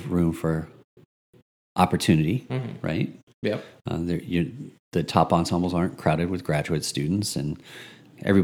of room for opportunity, mm -hmm. right? Yep. Uh, the top ensembles aren't crowded with graduate students, and everybody